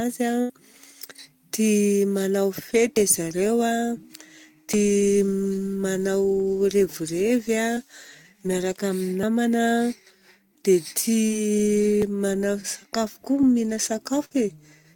anazy a, tia manao fety arizareo a, tia manao revirevy a miaraka amin'ny namana a, dia tia manao sakafo koa, mihina sakafo e.